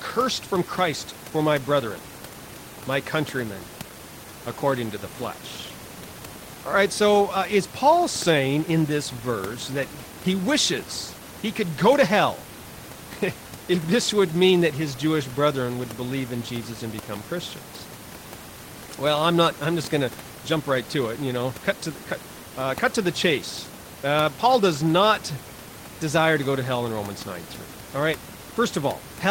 accursed from Christ for my brethren, my countrymen, according to the flesh. All right, so uh, is Paul saying in this verse that he wishes he could go to hell if this would mean that his Jewish brethren would believe in Jesus and become Christians? Well, I'm not. I'm just going to jump right to it. You know, cut to the cut, uh, cut to the chase. Uh, Paul does not desire to go to hell in Romans nine three. All right. First of all, hell